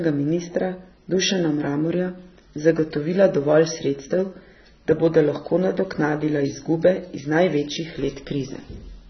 ministra Dušana Mramorja zagotovila dovolj sredstev, da bodo lahko nadoknadila izgube iz največjih let krize.